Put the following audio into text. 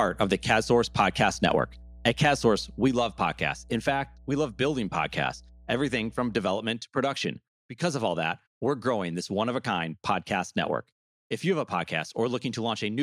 part of the KazSource Podcast Network. At KazSource, we love podcasts. In fact, we love building podcasts, everything from development to production. Because of all that, we're growing this one of a kind podcast network. If you have a podcast or looking to launch a new